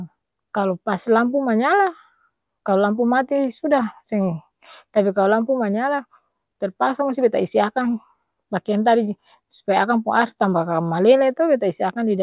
kalo pas lampu manyala, kalo lampu mati sudah seng, tapi kalo lampu manyala, terpaksa musti beta isi akang, pakeang tadi, supaya akang pung aer s' tamba malele too beta isi akang di